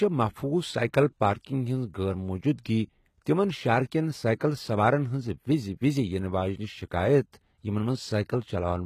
چھےٚ، محفوظ cycle parking ہِنٛز غٲر موجودگی تِمن شہرٕ کیٚن سایکَل سَوارن ہِنٛز وِزِ وِزِ یِنہٕ واجیٚنہِ شِکایت یِمن منٛز سایکل چلاون